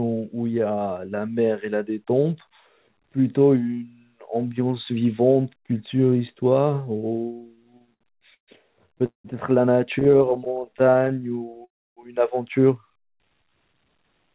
où il y a la mer et la détente, plutôt une ambiance vivante, culture, histoire, peut-être la nature, montagne ou une aventure.